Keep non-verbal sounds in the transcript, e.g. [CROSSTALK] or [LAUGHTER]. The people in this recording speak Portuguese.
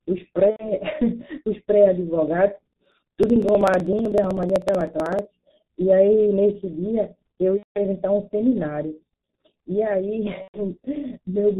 Os pré, [LAUGHS] os pré-advogados. tudo engomadinho, bem arrumadinho, aquela classe. E aí, nesse dia, eu apresentar um seminário. E aí, [LAUGHS] meu